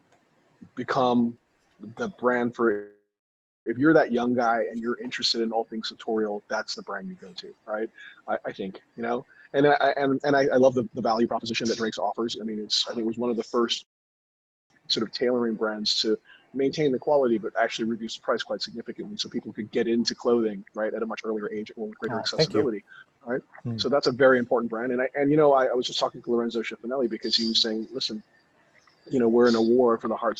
become the brand for if you're that young guy and you're interested in all things sartorial, that's the brand you go to, right? I, I think you know. And then I and and I, I, love the the value proposition that Drake's offers. I mean, it's I think it was one of the first sort of tailoring brands to maintain the quality, but actually reduce the price quite significantly, so people could get into clothing right at a much earlier age or with greater oh, accessibility. Right, mm. so that's a very important brand, and I and you know I, I was just talking to Lorenzo Cifonelli because he was saying, listen, you know we're in a war for the hearts